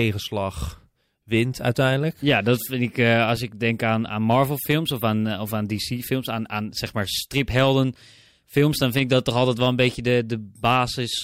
tegenslag, wint uiteindelijk. Ja, dat vind ik als ik denk aan, aan Marvel-films of aan, of aan DC-films, aan, aan zeg maar striphelden. Films, dan vind ik dat toch altijd wel een beetje de, de basis